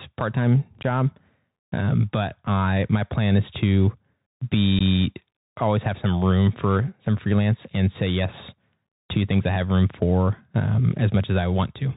part time job. Um, but I my plan is to be always have some room for some freelance and say yes to things I have room for um, as much as I want to.